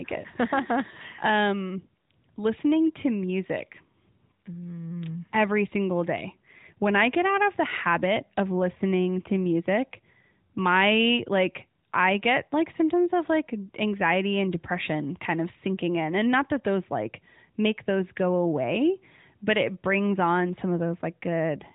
it. um, listening to music mm. every single day. When I get out of the habit of listening to music, my like I get like symptoms of like anxiety and depression kind of sinking in. And not that those like make those go away, but it brings on some of those like good,